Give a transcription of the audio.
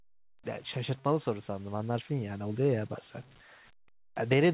Ya şaşırtmalı soru sandım anlarsın yani oluyor ya bazen. Ya derin